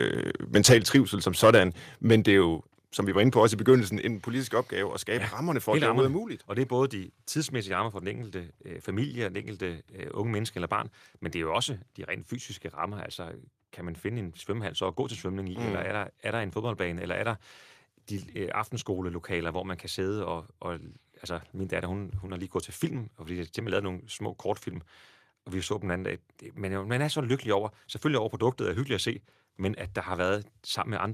mental trivsel som sådan, men det er jo som vi var inde på også i begyndelsen, en politisk opgave at skabe ja, rammerne for, at det er muligt. Og det er både de tidsmæssige rammer for den enkelte øh, familie, den enkelte øh, unge menneske eller barn, men det er jo også de rent fysiske rammer. Altså, kan man finde en svømmehal så at gå til svømning i, mm. eller er der, er der en fodboldbane, eller er der de øh, aftenskolelokaler, hvor man kan sidde og, og altså, min datter, hun, hun har lige gået til film, og fordi jeg simpelthen lavet nogle små kortfilm, og vi så den anden dag, men man er så lykkelig over, selvfølgelig over produktet er hyggeligt at se, men at der har været sammen med andre